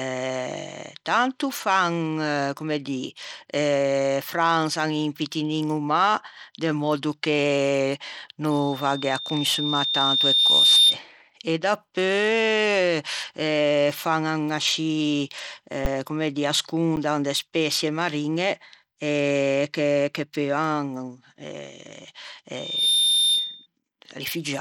Tanto fan comme dî franzan un pittin o mâ de mòddo che no vagghe a consumâ tanto e còste e dapeu e fan ascì comme dî ascondan ascì de speçie mariñe che peuan eh eh